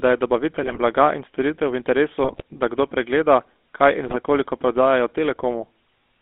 da je dobaviteljem blaga in storitev v interesu, da kdo pregleda, kaj in za koliko prodajajo Telekomu?